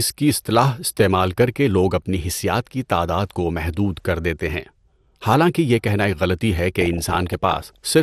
حس کی اصطلاح استعمال کر کے لوگ اپنی حسیات کی تعداد کو محدود کر دیتے ہیں، حالانکہ یہ کہنا ایک غلطی ہے کہ انسان کے پاس صرف